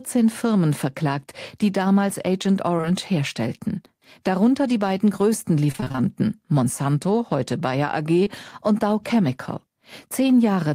14 Firmen verklagt, die damals Agent Orange herstellten. Darunter die beiden größten Lieferanten, Monsanto, heute Bayer AG, und Dow Chemical. Zehn Jahre